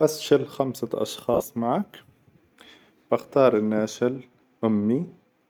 بس شل خمس أشخاص معك، باختار أشل أمي